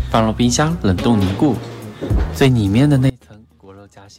放入冰箱冷冻凝固。最里面的那层果肉夹